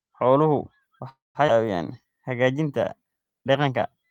Xooluhu waxay caawiyaan hagaajinta deegaanka